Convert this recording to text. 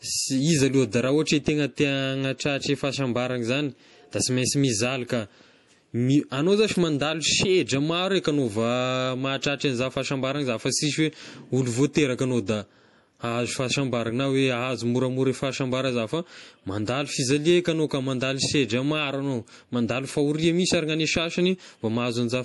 sy- izy aloha raha ohatry hoe tegna te hanatratry e fahasambarana zagny da sy mainsy mizaly ka, mi- agnao zashy mandalo sedra maro eka agnao va mahatratry iza fahasambara iza fa sisy hoe olo vo teraka agnao da ahazo fahasambara na hoe ahazo moramora e fahasambara za fa mandalo fizalia eky agnao ka mandalo sedra maro agnao, mandalo fahoria mihinsy ary ny agny sasagny vao mahazo an'iza